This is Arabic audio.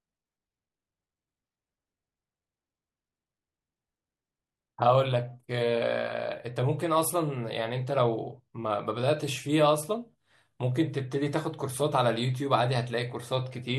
هقول لك آه، انت ممكن اصلا يعني انت لو ما ما بداتش فيها اصلا ممكن تبتدي تاخد كورسات على اليوتيوب عادي هتلاقي كورسات كتير